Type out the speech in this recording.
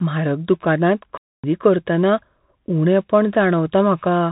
म्हारग दुकानांत खरेदी करतना उणेपण जाणवता म्हाका.